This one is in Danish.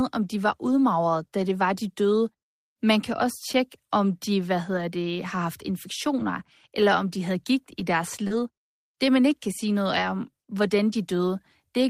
om de var udmagret, da det var, de døde. Man kan også tjekke, om de hvad hedder det, har haft infektioner, eller om de havde gigt i deres led. Det, man ikke kan sige noget er om, hvordan de døde. Det er